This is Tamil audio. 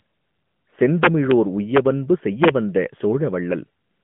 செந்தமிழோர் உய்யவன்பு செய்யவந்த சோழவள்ளல்